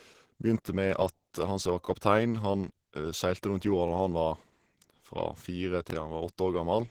begynte med at han som var kaptein, han seilte rundt jorda når han var fra fire til han var åtte år gammel,